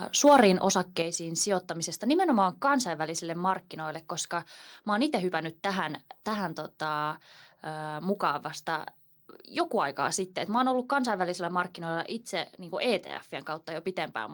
suoriin osakkeisiin sijoittamisesta nimenomaan kansainvälisille markkinoille, koska mä oon itse hypännyt tähän, tähän tota, äh, mukaan vasta joku aikaa sitten. Et mä oon ollut kansainvälisillä markkinoilla itse niin ETFien kautta jo pitempään